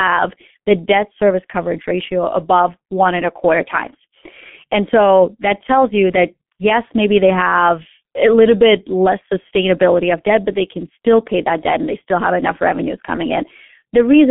have the debt service coverage ratio above one and a quarter times. And so that tells you that, yes, maybe they have a little bit less sustainability of debt, but they can still pay that debt and they still have enough revenues coming in. The reason